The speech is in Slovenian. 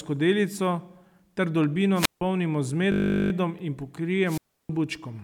skodelico ter vdolbino napolnimo z medom in pokrijemo klobučkom.